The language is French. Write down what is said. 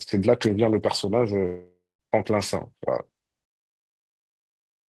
c'est de là que vient le personnage euh, Franklin Saint. Voilà.